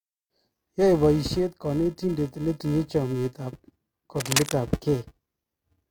Yoe boisie konetinde nitinyei chomnyee om kakiletapkei.